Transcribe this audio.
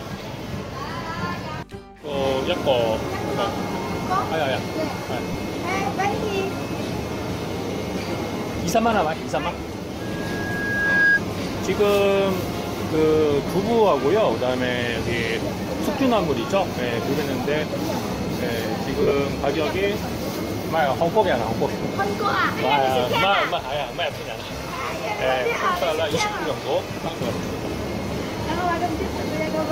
어, 약간 뭐, 뭐, 아야야. 네. 아, 빨리. 2, 3만 남아, 이 3만. 지금 그 두부하고요. 그다음에 여기 숙주나물 이죠 예, 네, 그랬는데 네, 지금 가격이 마야 헝거기 하나 헝거기. 헝거아. 마야 마, 마, 아야 마 아프냐. 예, 네, 20불 정도. 아, 그럼 이제 저녁에 가서